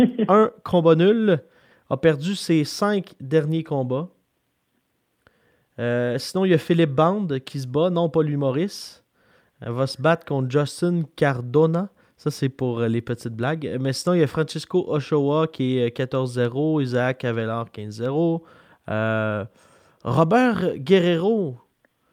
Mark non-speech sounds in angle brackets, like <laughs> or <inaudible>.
<laughs> un combat nul. A perdu ses cinq derniers combats. sinon, il y a Philippe Band qui se bat, non pas lui Maurice. Elle va se battre contre Justin Cardona. Ça, c'est pour euh, les petites blagues. Mais sinon, il y a Francisco Oshawa qui est 14-0, euh, Isaac Avelar 15-0, euh, Robert Guerrero